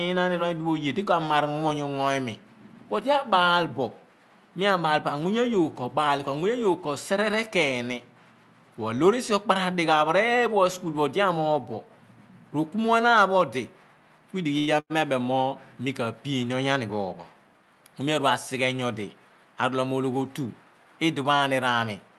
anir pho aami idipho oye di ka mavh nmung unyo iimi ku odi abaal bo, anmuny ayor ko baal ni ko serere ken ku loor esi okpar adighaagh, eephua askul pho odi amoogh bo, ro kumu enaan pho odi ku ukghi iyaar pho mi abem bo mo mi kapiini onyampho phon ku mi aaru asighe nyodi avolom owghi otu odipho ahnir aami